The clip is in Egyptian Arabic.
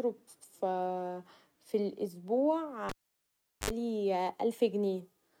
في الاسبوع حوالي الف جنيه